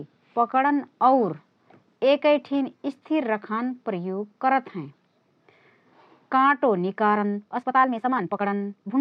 पकडन और एकए ठिन स्थिर रखान प्रयोग करत हएँ । काँटो निकारन, अस्पतालमे समान पकड्न, भुन्टा